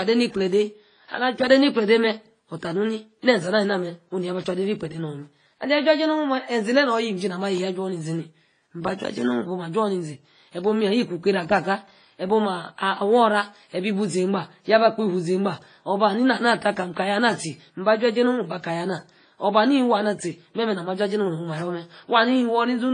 ache ade-nikplede, alah. ache. ade nikplede meh. otah nu-ni eȝah amah. ache. ade-bi ikplede nomeh. alah ajua-jie. mba. ajua-jie nomu-mu mba moh mah ajua-niȝee. eba-oh mah yeeh kukerey agagah eba oh ma. awor ora. yei-bu ȝee-ba yaa. akpo. abi whoh. zeeh-ba. orr ba haa-ni-ni oka yanah tie. mba-ajua. jie nomu-mu. mba-ka yanah oh. ba yani nn-waa ana tie. memeh nami ajua jie. nomu-mu nami omah ayor meh. waah-hanni inn-jie.